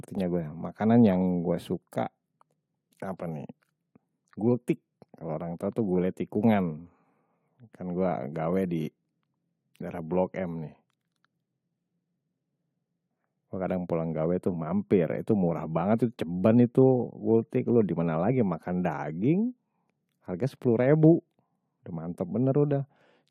ngertinya gue makanan yang gue suka apa nih gultik kalau orang tau tuh gulai tikungan kan gue gawe di darah block m nih gue kadang pulang gawe tuh mampir itu murah banget tuh ceban itu gultik lu di mana lagi makan daging harga sepuluh rebu udah mantep bener udah,